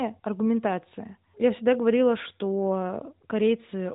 аргументации. Я всегда говорила, что корейцы